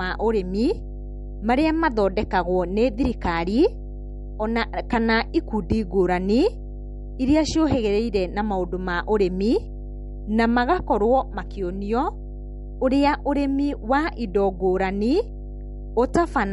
ma ũrĩmi marĩa mathondekagwo nĩ thirikari ona kana ikundi ngũrani irĩa ciũhĩgĩrĩire na maũndũ ma ũrĩmi na magakorwo makĩonio ũrĩa ũrĩmi wa indo ngũrani ũtabanagio